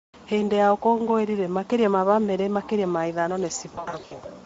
Hĩndĩ ya ũkũngũĩri rĩ, makĩria ma bamĩrĩ makĩria ma ithano nĩ ciboragwo